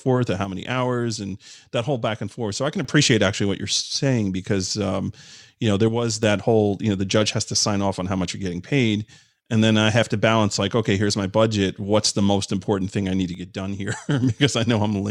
forth and how many hours and that whole back and forth. So I can appreciate actually what you're saying because, um, you know, there was that whole, you know, the judge has to sign off on how much you're getting paid and then I have to balance like, okay, here's my budget. What's the most important thing I need to get done here? because I know I'm